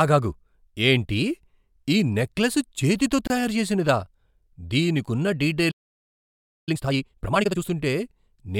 ఆగాగు! ఏంటి ఈ నెక్లెస్ చేతితో తయారు చేసినదా? దీనికున్న డీటయిలింగ్ స్థాయి, ప్రామాణికత చూస్తుంటే